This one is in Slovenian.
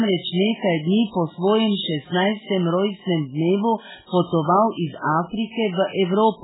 namreč nekaj dni po svojem šestnajstem rojstnemu dnevu potoval iz Afrike v Evropo.